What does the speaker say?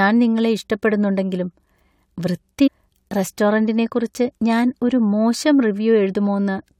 ഞാൻ നിങ്ങളെ ഇഷ്ടപ്പെടുന്നുണ്ടെങ്കിലും, വൃത്തി റെസ്റ്റോറന്റിനെക്കുറിച്ച് ഞാൻ ഒരു മോശം റിവ്യൂ എഴുതുമോന്ന്